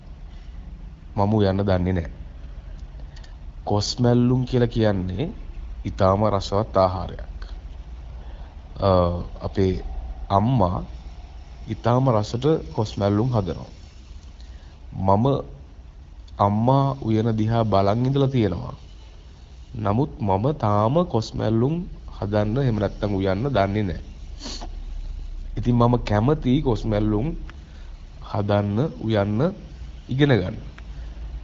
මම උයන්න දන්නෙ නෑ.. කොස් මැල්ලුම් කියලා කියන්නෙ ඉතාම රසවත් ආහාරයක් අපේ අම්මා ඉතාම රසට කොස් මැල්ලුම් හදනවා. මම අම්මා උයන දිහා බලන් ඉඳලා තියෙනවා. නමුත් මම තාම කොස් මැල්ලුම් හදන්න එහෙම නැත්නම් උයන්න දන්නෙ නෑ ඉතිං මම කැමති කොස් මැල්ලුම් හදන්න උයන්න ඉගෙන ගන්න.